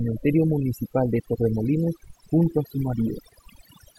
Cementerio Municipal de Torremolinos, junto a su marido.